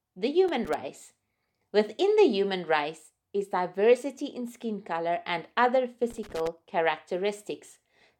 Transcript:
the human race. Within the human race is diversity in skin color and other physical characteristics.